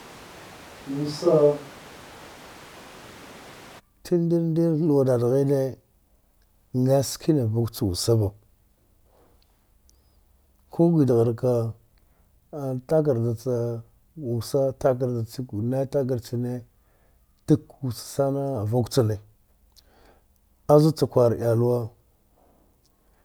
wusa tindrere luwa dadahini askina vkwe ca wusava. Ku gwidaraka a takarda ce wusa takarda wine, takarda cine duk wusa sana vkwe tsine, azu ca kwara iyalwa